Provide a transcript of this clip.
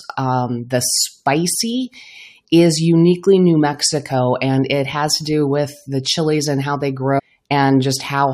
Um, the spicy is uniquely New Mexico, and it has to do with the chilies and how they grow and just how